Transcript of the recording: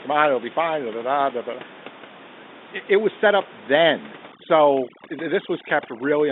"Come on, it'll be fine." it was set up then. So this was kept really